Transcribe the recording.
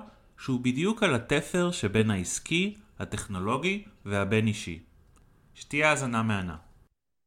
שהוא בדיוק על התפר שבין העסקי, הטכנולוגי והבין-אישי. שתהיה האזנה מהנה.